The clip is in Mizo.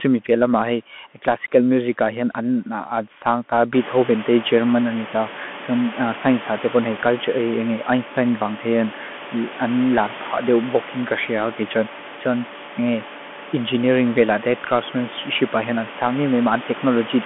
tsumipela mahi classical musica hien an saan ta, Beethoven de, dʒerman anita, tʃon science hati pon he, Einstein vangthien, an larpa de, bokin kaxia hagi tʃon, ngi engineering vela de, craftsmanshipa hien an saange meam, an technology